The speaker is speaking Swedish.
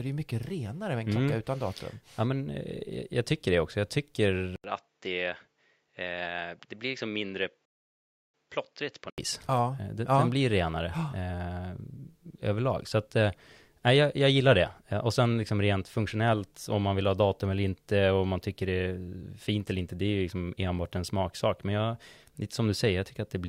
är det ju mycket renare med en klocka mm. utan datum. Ja, men jag tycker det också. Jag tycker att det eh, det blir liksom mindre plottrigt på något vis. Ja. Eh, den, ja. den blir renare eh, överlag. Så att, eh, jag, jag gillar det. Eh, och sen liksom rent funktionellt, om man vill ha datum eller inte, och om man tycker det är fint eller inte, det är ju liksom enbart en smaksak. Men jag, lite som du säger, jag tycker att det